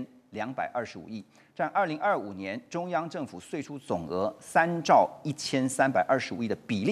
两百二十五亿。占二零二五年中央政府税出总额三兆一千三百二十五亿的比例